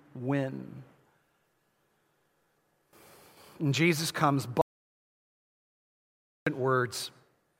win. And Jesus comes busting words